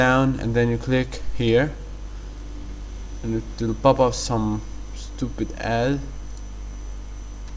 down and then you click here and it will pop up some stupid ad